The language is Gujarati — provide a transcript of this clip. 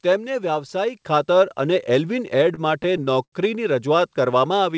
તેમને વ્યવસાયિક ખાતર અને એલ્વિન એડ માટે નોકરીની રજૂઆત કરવામાં આવી